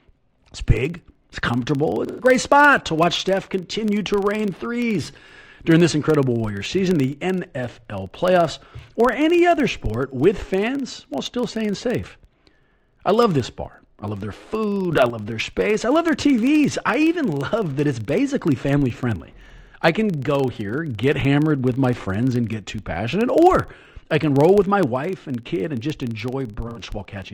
It's big, it's comfortable, it's great spot to watch Steph continue to rain threes during this incredible Warriors season, the NFL playoffs, or any other sport with fans while still staying safe. I love this bar. I love their food. I love their space. I love their TVs. I even love that it's basically family friendly. I can go here, get hammered with my friends and get too passionate, or I can roll with my wife and kid and just enjoy brunch while catching